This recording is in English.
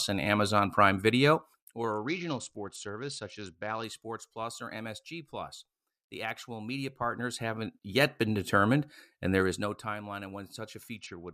and Amazon Prime Video, or a regional sports service such as Bally Sports Plus or MSG Plus. The actual media partners haven't yet been determined, and there is no timeline on when such a feature would